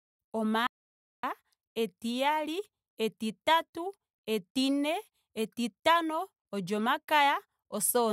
Omaandaha. etiyali. etitatu. etine. etitano. olyomakaya. osoondaha